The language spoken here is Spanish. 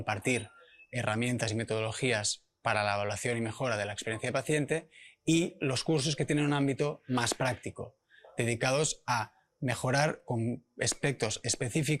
compartir herramientas y metodologías para la evaluación y mejora de la experiencia de paciente, y los cursos que tienen un ámbito más práctico, dedicados a mejorar con aspectos específicos